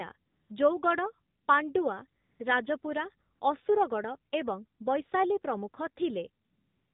ଜୌଗଡ଼, ପାଣ୍ଡୁଆ, ରାଜପୁରା, ଅସୁରଗଡ଼ ଏବଂ ବୈଶାଲୀ ପ୍ରମୁଖ ଥିଲେ ।